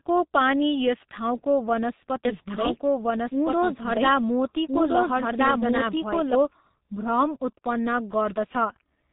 पानी यस ठाउँको वनस्पति हुँदै उँधो झर्दा मोतीको लहर सिर्जना भएको भ्रम उत्पन्न गर्दछ,